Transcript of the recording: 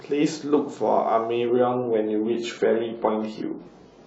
Please Look For Amarion when YOU REACH Fairy Point Hill